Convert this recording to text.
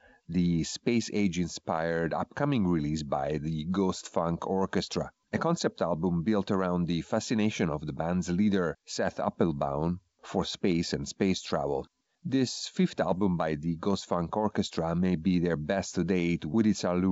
the space age inspired upcoming release by the Ghost Funk Orchestra, a concept album built around the fascination of the band's leader, Seth Applebaum, for space and space travel. This fifth album by the Ghost Funk Orchestra may be their best to date with its